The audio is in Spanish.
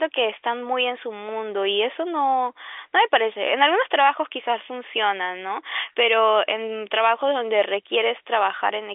que están muy en su mundo y eso no, no me parece. En algunos trabajos quizás funcionan, ¿no? Pero en trabajos donde requieres trabajar en